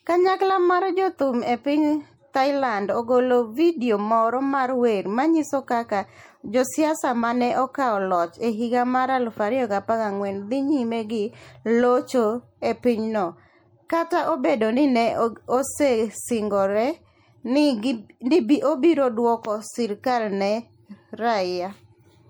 Kanyakla moro mar jothum e piny Thailand ogolo vidio moro mar wer manyiso kaka josiasa ma ne okawo loch e higa mar 2014 dhi nyime gi locho e pinyno kata obedo ni ne osesingore ni obiro duoko sirkal ne raia.